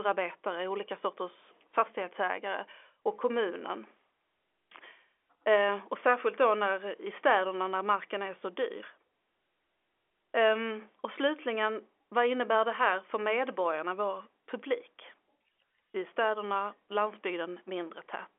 kulturarbetare, olika sorters fastighetsägare och kommunen. Eh, och särskilt då när, i städerna när marken är så dyr. Ehm, och slutligen, vad innebär det här för medborgarna, vår publik? I städerna, landsbygden, mindre tätorter.